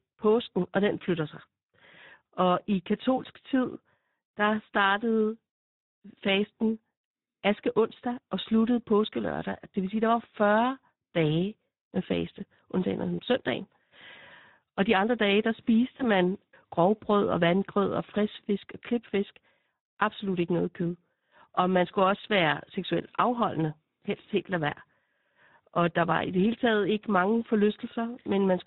påsken, og den flytter sig. Og i katolsk tid, der startede fasten aske onsdag og sluttede påske lørdag. Det vil sige, der var 40 dage med faste, undtagen om søndagen. Og de andre dage, der spiste man grovbrød og vandgrød og frisk fisk og klipfisk. Absolut ikke noget kød. Og man skulle også være seksuelt afholdende, helst helt lade være. Og der var i det hele taget ikke mange forlystelser, men man skulle